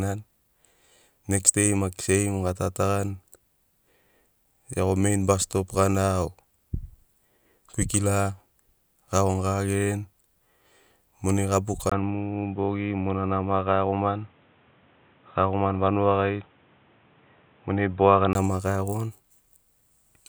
next dei maki seim gatatagani iago mein bas stop gana o kwikila gaiagoni gagereni monai gabukani mu. bogi manana ma gaiagomani vanuga gari monai boga gana ma gaiagoni.